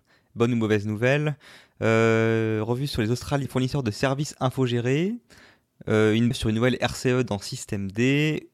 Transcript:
bonne ou mauvaise nouvelle. Euh, revue sur les Australiens fournisseurs de services infogérés. Euh, une sur une nouvelle RCE dans Système D.